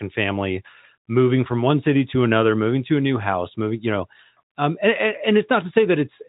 family moving from one city to another, moving to a new house, moving, you know, um, and, and, it's not to say that it's